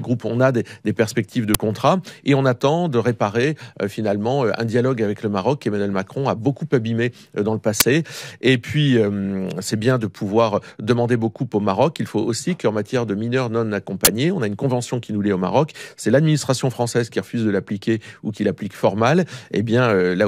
Group, on a des, perspectives de contrats et on attend de réparer euh, finalement un dialogue avec le Maroc qu'Emmanuel Macron a beaucoup abîmé dans le passé. Et puis c'est bien de pouvoir demander beaucoup au Maroc. Il faut aussi qu'en matière de mineurs non accompagnés, on a une convention qui nous lie au Maroc. C'est l'administration française qui refuse de l'appliquer ou qui l'applique formal Eh bien là